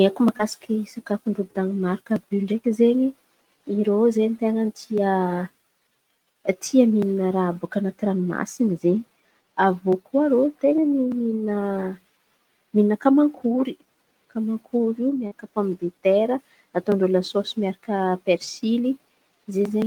aiko mahakasiky sakafon-drô Danemarka àby iô ndraiky zen̈y irô izen̈y ten̈a tia mihina raha baka an̈atin'ny ranomasin̈y zen̈y. aviô koa rô ten̈a mihina mihina kamankory. Kamankory iô miaraka pomidetera ataon-drô lasôsy miaraka perisily ze